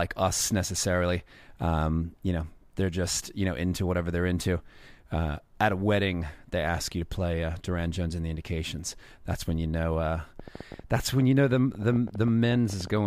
like us necessarily. Um, you know, they're just you know into whatever they're into. Uh, at a wedding they ask you to play uh, Durand Jones and the Indications, that's when you know. Uh, that's when you know the the the men's is going